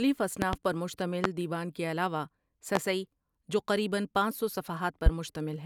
اصناف پر مشتمل دیوان کے علاوہ سسّی جو قریباً پانچ سو صفحات پر مشتمل